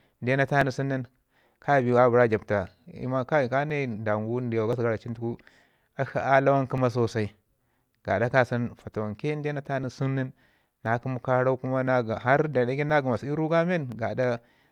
na tanu sun nin biwu a bara jəbta i ma kai ne ndiwa gasgaraucin tuku akshi a lawan kəma sosai gaɗa kasən fatawanke na tanu sənnu nin harr da ri dagai nin har na gamas i ru ga men gaɗa